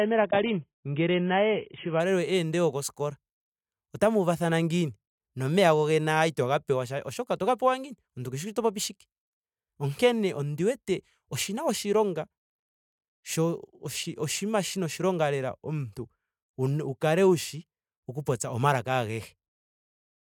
melaka lini? Ngele naye shi valelwe eende koskola? Otamu uvathana ngiini. nomeya gogene owala ito ga pewa oshoka oto ga pewa ngiini. omuntu ke shi kutya oto popi shike. Onkene ondi wete oshina oshilonga sho- oshi oshinima shina oshilonga lela omuntu wu kale wushi oku popya omalaka ahege